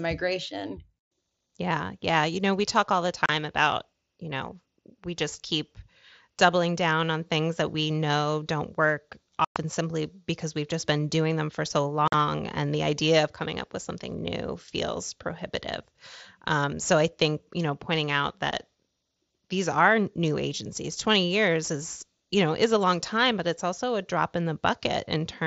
migration. Yeah, yeah. You know, we talk all the time about you know we just keep doubling down on things that we know don't work often simply because we've just been doing them for so long and the idea of coming up with something new feels prohibitive um, so i think you know pointing out that these are new agencies 20 years is you know is a long time but it's also a drop in the bucket in